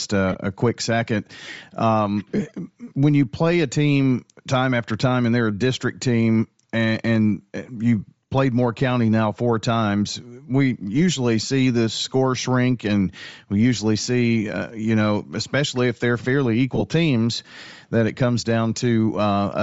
a, a quick second. Um, when you play a team time after time, and they're a district team, and, and you played Moore County now four times. We usually see the score shrink, and we usually see, uh, you know, especially if they're fairly equal teams, that it comes down to uh, uh,